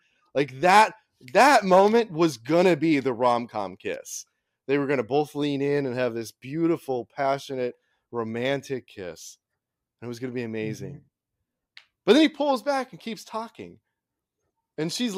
like that that moment was gonna be the rom-com kiss they were gonna both lean in and have this beautiful passionate romantic kiss and it was gonna be amazing mm-hmm. but then he pulls back and keeps talking and she's